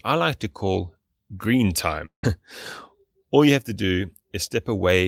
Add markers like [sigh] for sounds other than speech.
I like to call green time. [laughs] All you have to do is step away